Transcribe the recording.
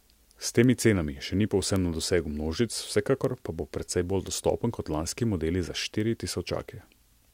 S temi cenami še ni povsem na dosegu množic, vsekakor pa precej bolj dostopen kot lanski modeli za štiri tisočake.